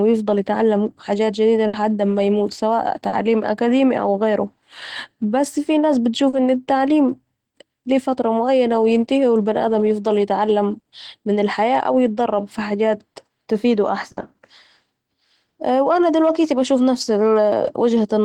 و يفضل يتعلم حجات جديده لحد أما يموت سواء تعلم اكاديمي أو غيره ، بس في ناس بتشوف أن التعليم ليه فتره معينه وينتهي و البني آدم يفضل يتعلم من الحياة أو يتدرب على حجات تفيده احسن ، وأنا دلوكيتي بشوف نفس وجهت